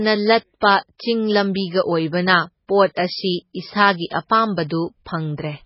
ꯂꯠꯄ ꯆꯤꯡ ꯂꯝꯕꯤꯒ ꯑꯣꯏꯕꯅ ꯄꯣꯠ ꯑꯁꯤ ꯏꯁꯥꯒꯤ ꯑꯄꯥꯝꯕꯗꯨ ꯐꯪꯗ꯭ꯔꯦ꯫